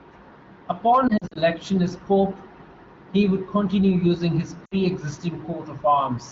Upon his election as pope, he would continue using his pre-existing coat of arms.